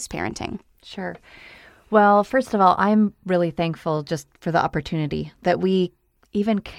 parenting? Sure. Well, first of all, I'm really thankful just for the opportunity that we even